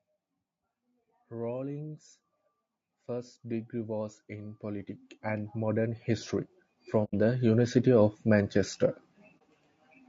Rallings' first degree was in Politics and Modern History from the University of Manchester.